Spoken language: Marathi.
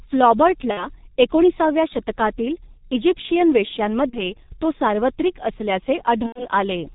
फ्लॉबर्टला एकोणिसाव्या शतकातील इजिप्शियन वेश्यांमध्ये तो सार्वत्रिक असल्याचे आढळून आले.